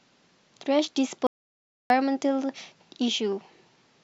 thrash disposal environmental issue